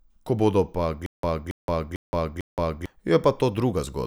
Ko bodo pa je pa to druga